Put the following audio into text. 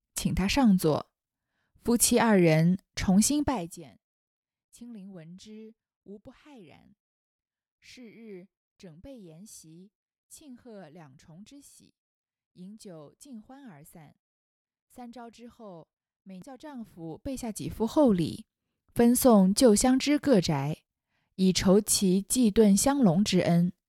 请他上座。夫妻二人重新拜见，青林闻之无不骇然。是日整备筵席，庆贺两重之喜，饮酒尽欢而散。三朝之后，美叫丈夫备下几副厚礼，分送旧相知各宅，以酬其寄顿相龙之恩，